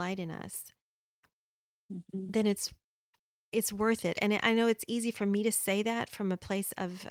delight in us, mm-hmm. then it's it's worth it. And I know it's easy for me to say that from a place of